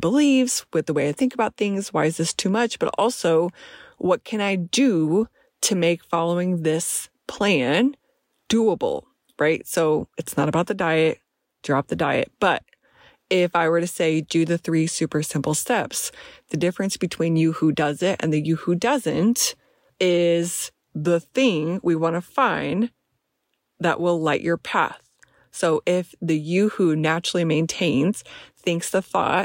beliefs, with the way I think about things? Why is this too much? But also, what can I do to make following this plan doable? Right. So it's not about the diet, drop the diet. But if I were to say, do the three super simple steps, the difference between you who does it and the you who doesn't is the thing we want to find that will light your path. So if the you who naturally maintains thinks the thought,